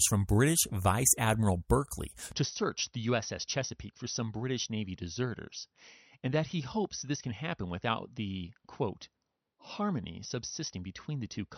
from British Vice Admiral Berkeley to search the USS Chesapeake for some British Navy deserters, and that he hopes this can happen without the, quote, harmony subsisting between the two